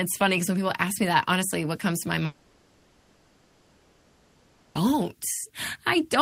it's funny because when people ask me that, honestly, what comes to my don't. I don't